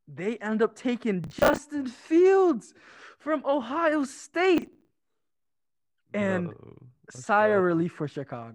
they end up taking Justin Fields from Ohio State. And sigh of relief for Chicago.